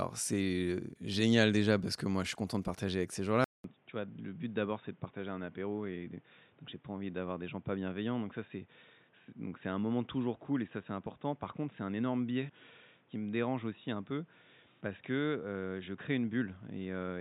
alors, c'est génial déjà parce que moi, je suis content de partager avec ces gens-là. Enfin, tu vois, le but d'abord, c'est de partager un apéro et donc j'ai pas envie d'avoir des gens pas bienveillants. Donc, ça, c'est donc c'est un moment toujours cool et ça, c'est important. Par contre, c'est un énorme biais qui me dérange aussi un peu parce que euh, je crée une bulle. Euh,